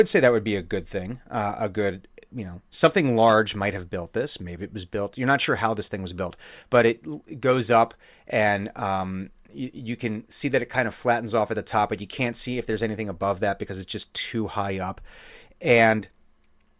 would say that would be a good thing, uh, a good you know something large might have built this maybe it was built you're not sure how this thing was built but it, goes up and um, you, you can see that it kind of flattens off at the top but you can't see if there's anything above that because it's just too high up and